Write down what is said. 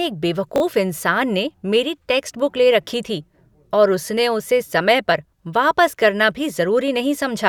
एक बेवकूफ इंसान ने मेरी टेक्स्टबुक ले रखी थी और उसने उसे समय पर वापस करना भी ज़रूरी नहीं समझा।